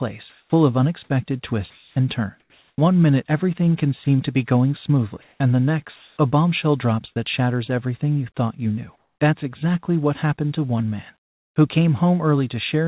place, full of unexpected twists and turns. One minute everything can seem to be going smoothly, and the next, a bombshell drops that shatters everything you thought you knew. That's exactly what happened to one man, who came home early to share